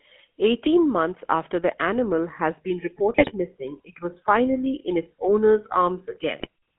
Eighteen months after the animal has been reported missing it was finally in its owner's arms again.